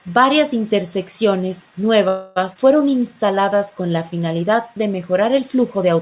Varias intersecciones nuevas fueron instaladas con la finalidad de mejorar el flujo de